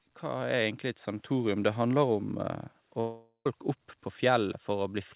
Hva er egentlig et sanatorium, det handler om å folk opp på fjellet for å bli